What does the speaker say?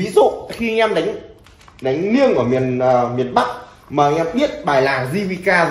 ví dụ khi anh em đánh đánh liêng ở miền uh, miền Bắc mà anh em biết bài là JVK